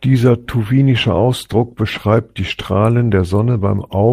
Dieser tuwinische Ausdruck beschreibt die Strahlen der Sonne beim Auf-